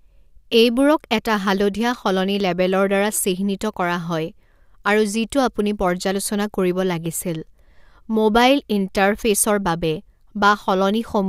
এইবোৰক এটা হালধীয়া সলনি লেবেলৰ দ্বাৰা চিহ্নিত কৰা হয় আৰু যিটো আপুনি পৰ্য্যালোচনা কৰিব লাগিছিল) (ম'বাইল ইণ্টাৰফেইচৰ বাবে) বা সলনিসমূহ